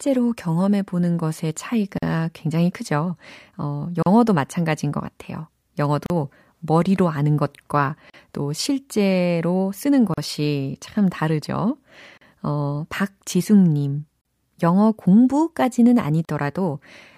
경험해 보는 것의 차이가 굉장히 크죠. 어, 영어도 마찬가지인 것 같아요. 영어도 머리로 아는 것과 또 실제로 쓰는 것이 참 다르죠. 어, 박지숙님, 영어 공부까지는 아니더라도